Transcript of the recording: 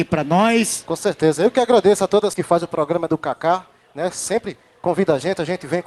para nós. Com certeza. Eu que agradeço a toda a que faz o programa do Cacá, né? Sempre convida a gente, a gente vem com